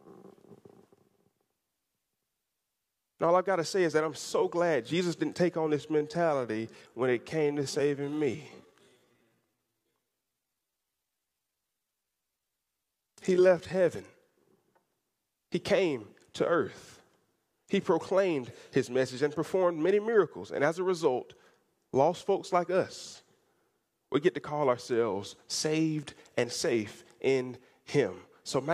And all I've got to say is that I'm so glad Jesus didn't take on this mentality when it came to saving me. He left heaven, he came to earth. He proclaimed his message and performed many miracles. And as a result, lost folks like us, we get to call ourselves saved and safe in him. So, might